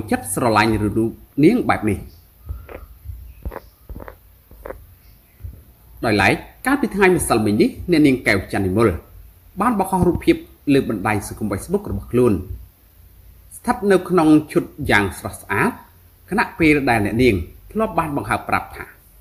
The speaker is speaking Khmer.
ចិត្តស្រឡាញ់រូបនាងបែបនេះ។ដោយឡែកកាលពីថ្ងៃម្សិលមិញនេះអ្នកនាងកែវច័ន្ទនិមលបានបង្ហោះរូបភាពលើបណ្ដាញសង្គម Facebook របស់ខ្លួនស្ថិតនៅក្នុងឈុតយ៉ាងស្រស់ស្អាតខណៈពេលដែលអ្នកនាងធ្លាប់បានបង្ហើបប្រាប់ថា